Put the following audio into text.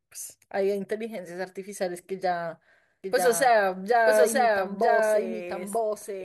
pues, hay inteligencias artificiales que ya, pues o sea, ya imitan voces,